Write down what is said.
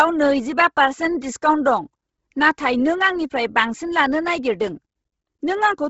नैजिबा percent discount दं, नाथाय नों आंनिफ्राय बांसिन लानो नागेरदों। नों आंखौ